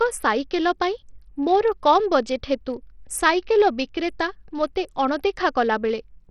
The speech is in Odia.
ସାଇକେଲ ପାଇଁ ମୋର କମ୍ ବଜେଟ୍ ହେତୁ ସାଇକେଲ ବିକ୍ରେତା ମୋତେ ଅଣଦେଖା କଲାବେଳେ